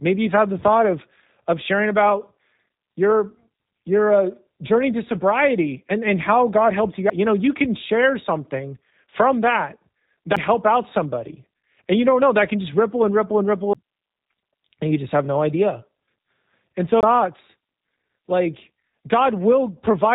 Maybe you've had the thought of of sharing about your your uh, journey to sobriety and and how God helped you that. You know, you can share something from that that help out somebody. And you don't know, that can just ripple and ripple and ripple And you just have no idea. And so thoughts, like God will provide